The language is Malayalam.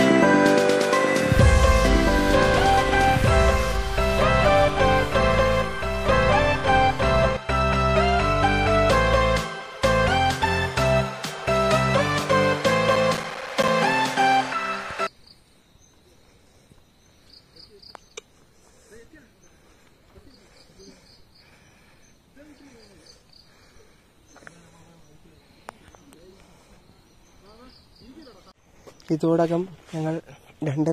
ഇതോടകം ഞങ്ങൾ രണ്ടര